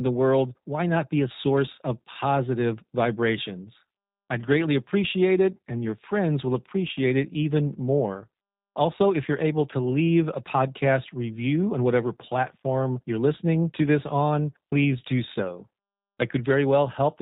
the world. Why not be a source of positive vibrations? I'd greatly appreciate it, and your friends will appreciate it even more. Also, if you're able to leave a podcast review on whatever platform you're listening to this on, please do so. That could very well help the